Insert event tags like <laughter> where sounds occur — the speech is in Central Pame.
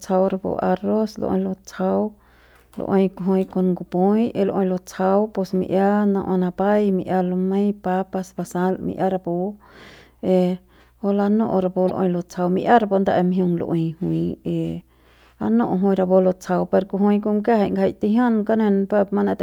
lutsjau rapu arroz lu'uei lutsjau <noise> lu'uei kujui kon ngup'ui y lu'uei lutsjau pus mi'ia na'ua napai y mi'ia lumei papas basal mi'ia rapu y jui lanu'u kupu lu'uei lutsjau mi'ia rapu ndae mjiung lu'ui jui y lanu'u rapu jui lutsjau per kujui kiajai jai tijian kanen peuk manatei